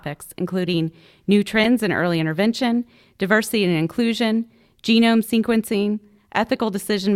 topics, including new trends in early intervention, diversity and inclusion, genome sequencing, ethical decision